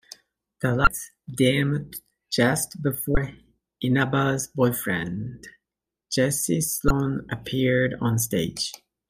The lights dimmed just before Inaba's boyfriend, Jesse Sloan, appeared on stage.